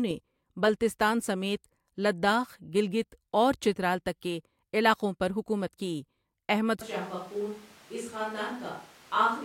نے بلتستان سمیت لداخ، گلگت اور چترال تک کے علاقوں پر حکومت کی احمد شاہ مقپون اس خاندان کا آخری